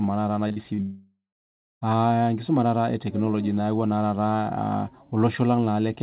CBC enkisuma naa etekinoloji nayawua taata olosho Lang le